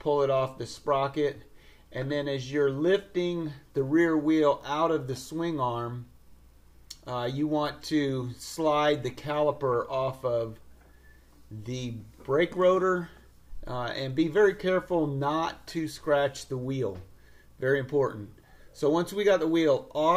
pull it off the sprocket. And then as you're lifting the rear wheel out of the swing arm, uh, you want to slide the caliper off of the brake rotor uh, and be very careful not to scratch the wheel. Very important. So once we got the wheel off,